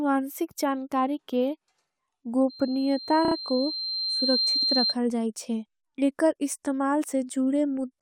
अनुवानसिक जानकारी के। गोपनियता को सुरक्षित रखल जाईछे लेकर। इस्तमाल से जूरे मुद्दाग